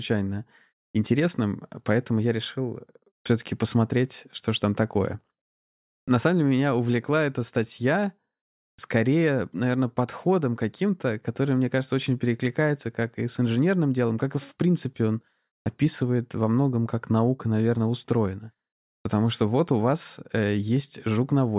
чрезвычайно интересным, поэтому я решил все-таки посмотреть, что же там такое. На самом деле меня увлекла эта статья, скорее, наверное, подходом каким-то, который, мне кажется, очень перекликается как и с инженерным делом, как и, в принципе, он описывает во многом, как наука, наверное, устроена. Потому что вот у вас э, есть жук-навозник.